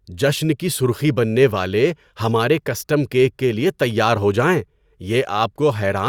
جشن کی سرخی بننے والے ہمارے کسٹم کیک کے لیے تیار ہو جائیں، یہ آپ کو حیران